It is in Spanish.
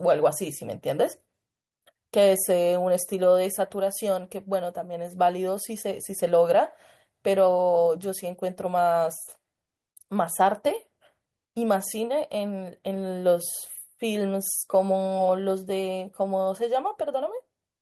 o algo así, si me entiendes? Que es eh, un estilo de saturación que, bueno, también es válido si se, si se logra, pero yo sí encuentro más, más arte y más cine en, en los films como los de, ¿cómo se llama? Perdóname.